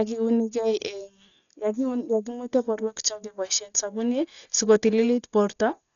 yakiuni kei eng' yakiun yakimwete porweek chok kepaishen sapunii sikotilit porto